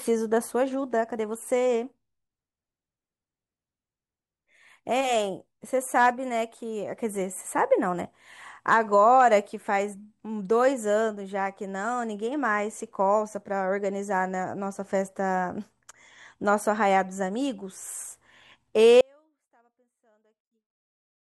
preciso da sua ajuda. Cadê você? Hein, você sabe, né, que... Quer dizer, você sabe não, né? Agora que faz hum, dois anos já que não, ninguém mais se coça para organizar na nossa festa, nosso arraiá dos amigos. Eu